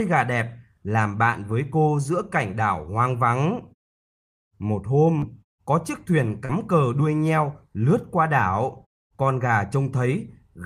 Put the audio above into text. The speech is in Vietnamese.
gà đẹp làm bạn với cô giữa cảnh đảo hoang vắng. Một hôm, có chiếc thuyền cắm cờ đuôi nheo lướt qua đảo. Con gà trông thấy